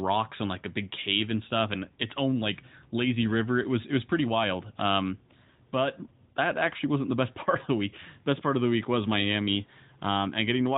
rocks and like a big cave and stuff and its own like lazy river. It was it was pretty wild. Um, but that actually wasn't the best part of the week. Best part of the week was Miami um, and getting to